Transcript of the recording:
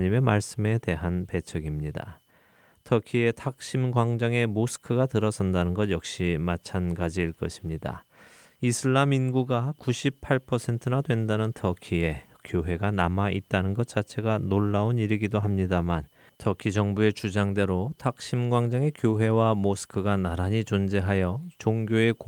말씀에 대한 배척입니다. 터키의 탁심 광장에 모스크가 들어선다는 것 역시 마찬가지일 것입니다. 이슬람 인구가 98%나 된다는 터키에 교회가 남아 있다는 것 자체가 놀라운 일이기도 합니다만 터키 정부의 주장대로 탁심 광장의 교회와 모스크가 나란히 존재하여 종교의